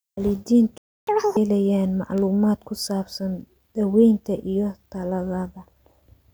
Waalidiintu waxay helayaan macluumaadka ku saabsan daaweynta iyo tallaalada.